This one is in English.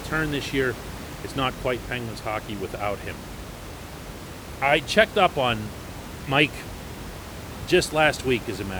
return this year? It's not quite Penguins hockey without him. I checked up on Mike just last week, as a matter